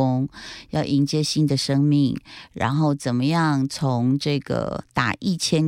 公要迎接新的生命，然后怎么样从这个打一千